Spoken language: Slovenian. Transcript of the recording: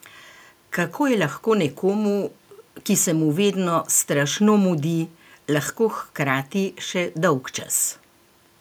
Kako je lahko nekomu, ki se mu vedno strašno mudi, lahko hkrati še dolgčas?